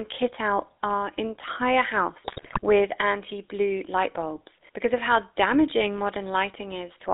kit out our entire house with anti blue light bulbs because of how damaging modern lighting is to